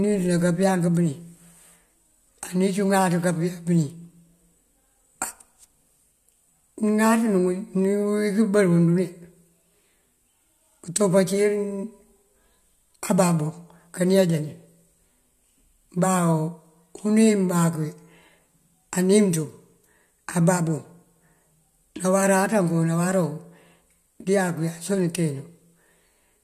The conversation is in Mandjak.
níinţ naká pëyank bënim, aníincu ŋáaţ kapëyá bënim, á bí ŋáaţ wun kí këmbër bun këntopacir ababú kaneejani. Ndah unú uwí mank wí animënţu ababú nawaráţank nawaráwoo ndiyá soŋ nëteen,